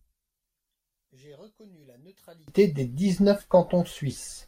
»J'ai reconnu la neutralité des dix-neuf cantons Suisses.